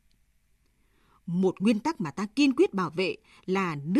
Một nguyên tắc mà ta kiên quyết bảo vệ là nước